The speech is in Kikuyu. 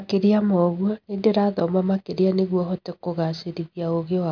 makĩria moguo, nĩ ndĩrathoma makĩria nĩguo hote kugacĩrithia ũũgĩ